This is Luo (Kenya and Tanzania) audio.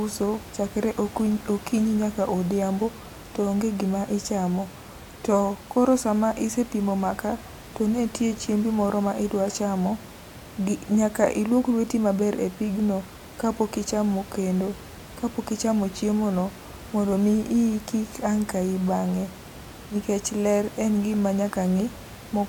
iuso chakre okinyi nyaka odhiambo to onge gima ichamo. To koro sama ise pimo maka, to ne ntie chiembo moro ma idwa chamo, gi nyaka ilwok lweti maber e pigno. Ka pok ichamo kendo, ka pok ichamo chiemo no, mondo mi iyi kik ang' kayi bang'e. Nikech ler en gima nyaka ng'i